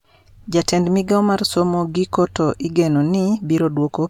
Jatend migao mar somo giko to igeno ni biro duoko